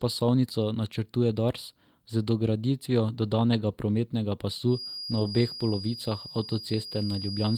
šestpasovnico načrtuje Dars z dograditvijo dodatnega prometnega pasu na obeh polovicah avtoceste na ljubljanski